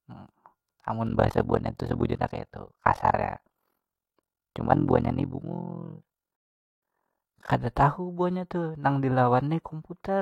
nah amun bahasa buannya tu sabujurnya kayatu, kasarnya, cuman buannya ni bungul kada tahu buannya tu nang dilawan ni komputer